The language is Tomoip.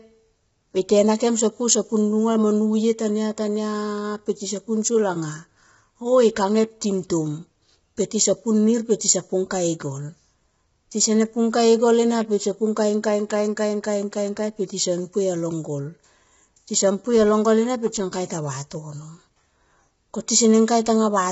e tena kem sompu sopu longa mo nuye tania tania pe tisomp sol anga oh e kangep tim to pe tisompu nir pe tisan pu ka e gol. Ti sene pung ka e gol ena pe tsompu i ngkai ngkai ngkai ngka pe tison poi along ngol tison poi along gol ena pe tsong kai tavatono. Totisan kai ta